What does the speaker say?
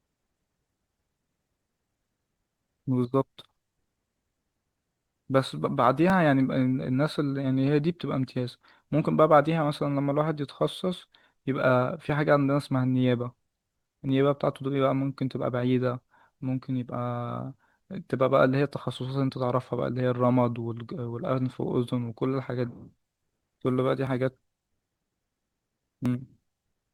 بالظبط بس ب- بعديها يعني ب- ال- الناس اللي يعني هي دي بتبقى امتياز ممكن بقى بعديها مثلا لما الواحد يتخصص يبقى في حاجة عندنا اسمها النيابة النيابة بتاعته دي بقى ممكن تبقى بعيدة ممكن يبقى تبقى بقى اللي هي التخصصات اللي انت تعرفها بقى اللي هي الرمد والج- والأنف والأذن وكل الحاجات دي كل بقى دي حاجات مم.